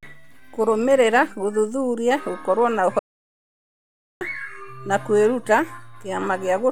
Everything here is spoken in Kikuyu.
(MEAL) Kũrũmĩrĩra, Gũthuthuria, Gũkorũo na Ũhoti na Kwĩruta, Kĩama gĩa